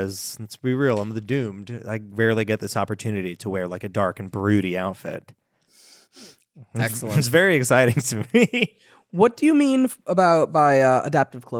because, let's be real, I'm the doomed. I rarely get this opportunity to wear like a dark and broody outfit. Excellent. It's very exciting to me. What do you mean about by uh, adaptive